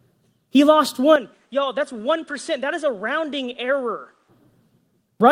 He lost one. Y'all, that's 1%. That is a rounding error,